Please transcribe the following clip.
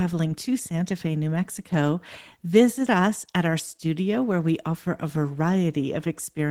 traveling to Santa Fe, New Mexico, visit us at our studio where we offer a variety of